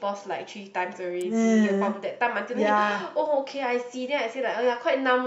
boss like three times already from that time until then he oh okay I see then I say like oh yea quite numb